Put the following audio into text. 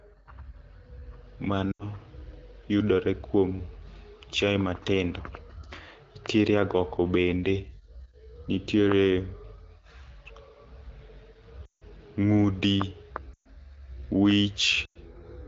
mano yudore kuom chiaye matindo. Nitiere agoko bende ntiere ng'udi , wich